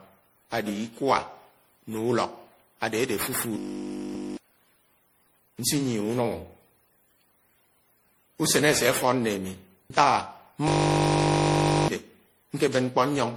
ade ikwá, ne úlọk ade afúfúle nsinyiehé úñọmọ. ùsén ase afó né ami ntáhá mmọ idé ñkébén nkpo ñyóng